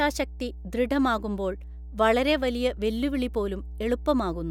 ഇഛാശക്തി ദൃഢമാകുമ്പോള്‍ വളരെ വലിയ വെല്ലുവിളിപോലും എളുപ്പമാകുന്നു.